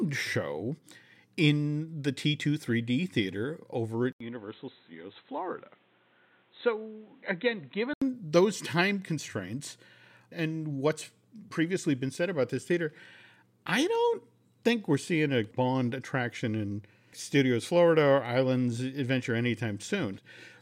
show in the T2 3D theater over at Universal Studios Florida. So, again, given those time constraints and what's previously been said about this theater, I don't think we're seeing a Bond attraction in Studios Florida or Islands Adventure anytime soon.